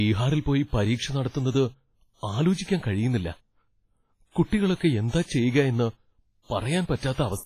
ബീഹാറിൽ പോയി പരീക്ഷ നടത്തുന്നത് ആലോചിക്കാൻ കഴിയുന്നില്ല, കുട്ടികളൊക്കെ എന്താ ചെയ്യുക എന്ന് പറയാൻ പറ്റാത്ത